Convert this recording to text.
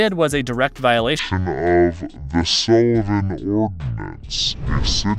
was a direct violation of the Sullivan Ordinance, a city